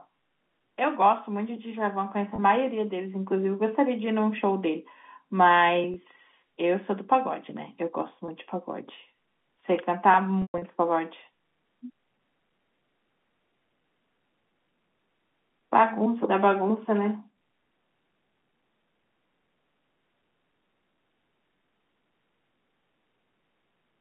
Eu gosto muito de Djavan, conheço maioria deles, inclusive eu gostaria de ir num show dele, mas eu sou do pagode, né? Eu gosto muito de pagode. Sei cantar muito pagode. Bagunça da bagunça, né?